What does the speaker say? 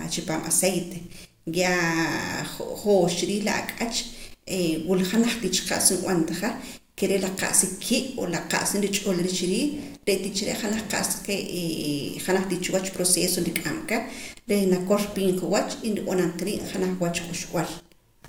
paam aceite yaa joox cha riiij la ka'ach wala janaj tii cha qa'sa nb'antaja ke re' la qa'sa ki' o la qa'sa nrichulara chiriij re' tii cha are' janaja qanaj qa'sa janaj tii cha wach proceso nrik'am aka reh nakorpiim qa wach y nrib'anam qa riib' janaj wach tii cha